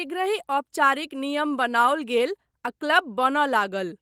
शीघ्रहि औपचारिक नियम बनाओल गेल आ क्लब बनय लागल।